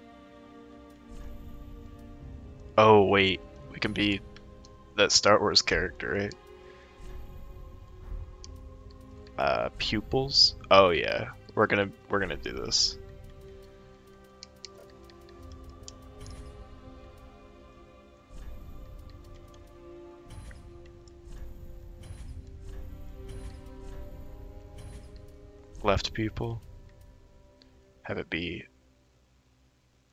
Oh, wait. We can be that Star Wars character, right? uh, pupils. Oh yeah, we're gonna we're gonna do this. Left pupil. Have it be